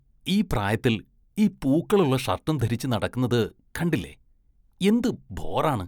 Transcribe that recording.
ഈ പ്രായത്തില്‍ ഈ പൂക്കളുള്ള ഷര്‍ട്ടും ധരിച്ച് നടക്കുന്നത് കണ്ടില്ലേ, എന്ത് ബോറാണ്.